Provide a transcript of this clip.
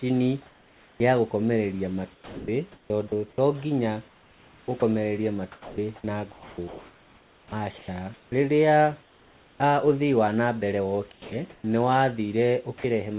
macini ya gũkomereria matumbĩ, tondũ to nginya ũkomererie matumbĩ na ngũkũ, aca. Rĩrĩa, ũthii wa na mbere wokire, nĩ wathire ũkĩrehe